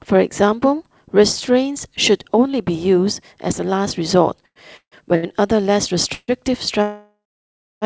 for example restraints should only be used as a last resort when other less restrictive